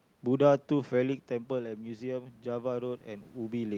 Buddha Tooth Relic Temple and Museum Java Road and Ubi Link